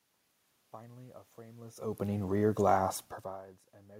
Finally, a frameless opening rear glass provides a